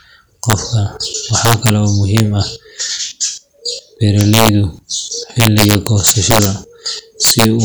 qofka. Waxa kale oo uu muhiim u yahay beeraleyda xilliga goosashada si ay